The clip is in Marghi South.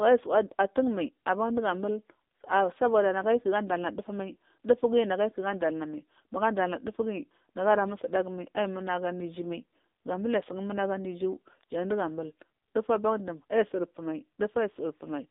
uzuwa a tun mai a soboda nagu ayi kuga adal na dowufu mai dowufuguyi nagu ayu kuja a dal nayi mai magu adalna dowufugyi nagu ara musudagu mai ara na muna gu anu uju mai ga muliya sun munagu anu uju jan dugu amul dowufu aban dam ayi sur puwo mai dowufu ayi sur puwumai